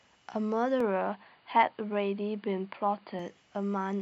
A murdera had already been plotted A mon